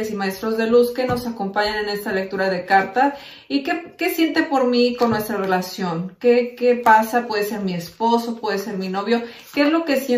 y maestros de luz que nos acompañen en esta lectura de cartas y qué, siente por mí con nuestra relación, ¿Qué, qué pasa, puede ser mi esposo, puede ser mi novio, qué es lo que siente